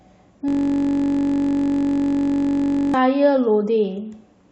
Sayur Lodeh